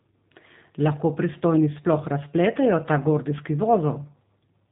Lahko pristojni sploh razpletejo ta gordijski vozel?